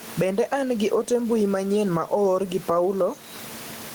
Bende an gi ote mbui manyien ma oor gi Paulo?